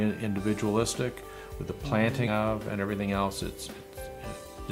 individualistic, with the plantings have and everything else. It's it's,